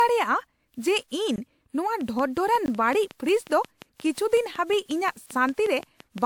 ᱫᱟᱲᱮᱭᱟᱜᱼᱟ ᱡᱮ ᱤᱧ ᱱᱚᱶᱟ ᱰᱷᱚᱨᱚᱰᱷᱚᱨᱚᱼᱟᱱ, ᱵᱟᱹᱲᱤᱡ ᱯᱷᱨᱤᱡᱽ ᱫᱚ ᱠᱤᱪᱷᱩ ᱫᱤᱱ ᱦᱟᱹᱵᱤᱡ ᱤᱧᱟᱹᱜ ᱥᱟᱹᱱᱛᱤ ᱨᱮ